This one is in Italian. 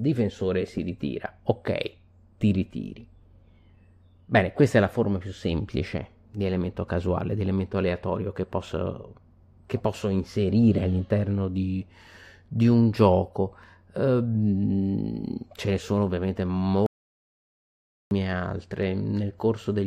difensore si ritira, ok, ti ritiri. Bene, questa è la forma più semplice di elemento casuale, di elemento aleatorio che posso, che posso inserire all'interno di, di un gioco. Ehm, ce ne sono ovviamente molte, altre. Nel corso degli